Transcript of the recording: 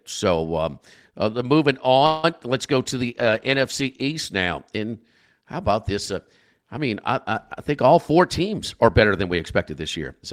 So um, uh, the moving on, let's go to the uh, NFC East now. And how about this? Uh, I mean, I, I, I think all four teams are better than we expected this year. Is